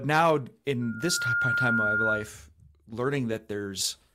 now in this time of my life, learning that there's,